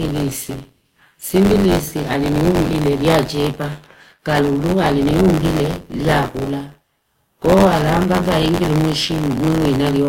simbilisi. Simbilisi aliniu mbile lia jeba, kalulu aliniu mbile lia kula. Kuu alanga kaa ingilu mwishimu mwingi